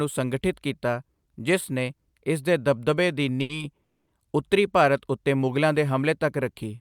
ਨੂੰ ਸੰਗਠਿਤ ਕੀਤਾ, ਜਿਸ ਨੇ ਇਸ ਦੇ ਦਬਦਬੇ ਦੀ ਨੀਂਹ ਉੱਤਰੀ ਭਾਰਤ ਉੱਤੇ ਮੁਗ਼ਲਾਂ ਦੇ ਹਮਲੇ ਤੱਕ ਰੱਖੀ।